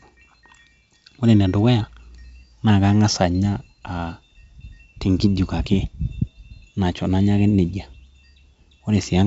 ore enedukuya naa keng'as anya uh tenkijiko ake nanya ake nejia ore sii